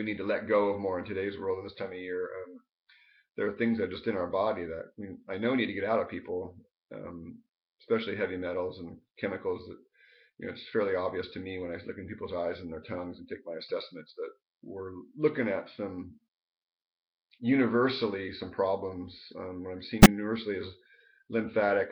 need to let go of more in today's world and this time of year. Um, there are things that are just in our body that I know need to get out of people, um, especially heavy metals and chemicals that you know it's fairly obvious to me when I look in people's eyes and their tongues and take my assessments that we're looking at some universally some problems. Um, what I'm seeing universally is lymphatic,